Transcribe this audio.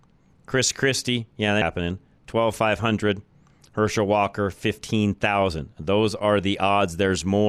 Chris Christie, yeah, that happening. 12,500. Herschel Walker, 15,000. Those are the odds. There's more